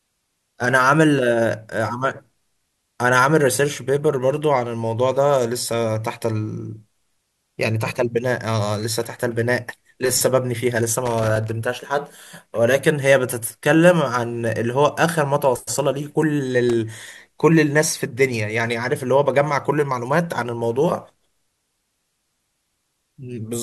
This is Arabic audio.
انا عامل آه، عمل انا عامل ريسيرش بيبر برضو عن الموضوع ده لسه تحت يعني تحت البناء آه آه، لسه تحت البناء لسه ببني فيها لسه ما قدمتهاش لحد ولكن هي بتتكلم عن اللي هو آخر ما توصل ليه كل ال... كل الناس في الدنيا يعني عارف اللي هو بجمع كل المعلومات عن الموضوع بالظبط